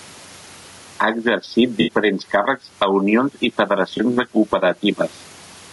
Ha exercit diferents càrrecs a unions i federacions de cooperatives.